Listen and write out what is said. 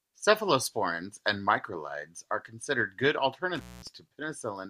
Cephalosporins and macrolides are considered good alternatives to penicillin